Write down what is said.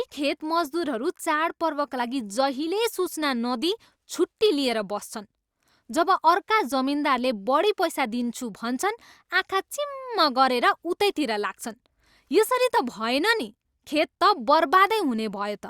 खेत मजदुरहरू चाडपर्वका लागि जहिल्यै सूचना नदिई छुट्टी लिएर बस्छन्। जब अर्का जमिनदारले बढी पैसा दिन्छु भन्छन्, आँखा चिम्म गरेर उतैतिर लाग्छन्। यसरी त भएन नि! खेत त बर्बादै हुनेभयो त!